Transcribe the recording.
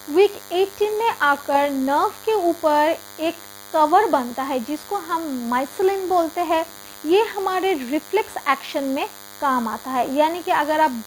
week 18 में आकर nerve के ऊपर एक कवर बनता है जिसको हम माइसलिन बोलते हैं ये हमारे रिफ्लेक्स एक्शन में काम आता है यानी कि अगर आप